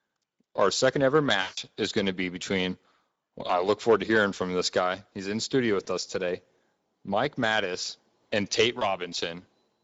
Our second ever match is going to be between, well, look forward to hearing from this guy. He's in studio with us today, Mike Mattis and Tate Robinson